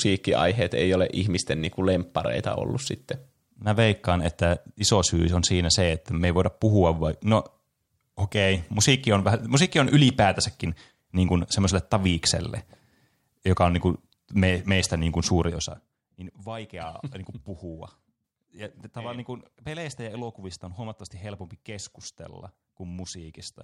musiikkiaiheet ei ole ihmisten niin kuin lemppareita ollut sitten? Mä veikkaan, että iso syy on siinä se, että me ei voida puhua vai... No okei, okay. musiikki, on vähän, musiikki on ylipäätänsäkin niin kuin semmoiselle tavikselle, joka on niin kuin me, meistä niin kuin suuri osa, niin vaikeaa niin kuin puhua ja tavallaan niin kuin peleistä ja elokuvista on huomattavasti helpompi keskustella kuin musiikista.